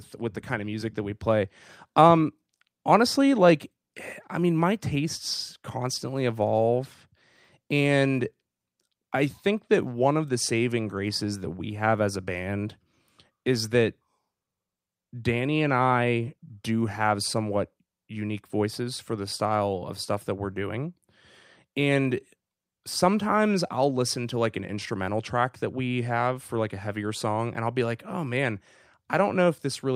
with with the kind of music that we play. Um, honestly, like, I mean, my tastes constantly evolve, and I think that one of the saving graces that we have as a band is that Danny and I do have somewhat unique voices for the style of stuff that we're doing. And sometimes I'll listen to like an instrumental track that we have for like a heavier song and I'll be like, "Oh man, I don't know if this really